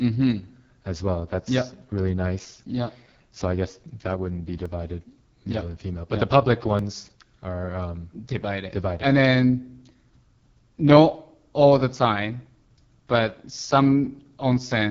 mm-hmm. as well. That's yep. really nice. Yeah. So I guess that wouldn't be divided, male yep. and female. But yep. the public ones are um, divided. Divided. And then, not all the time, but some onsen,